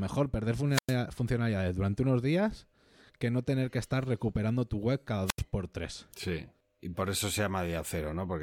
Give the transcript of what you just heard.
mejor perder funcionalidades durante unos días que no tener que estar recuperando tu web cada por tres Sí. Y por eso se llama día cero, ¿no? Porque